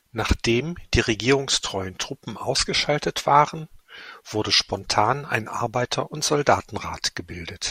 Nachdem die regierungstreuen Truppen ausgeschaltet waren, wurde spontan ein Arbeiter- und Soldatenrat gebildet.